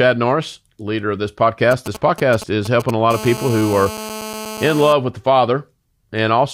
Chad Norris, leader of this podcast. This podcast is helping a lot of people who are in love with the Father and also